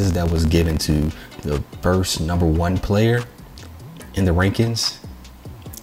that was given to the first number one player in the rankings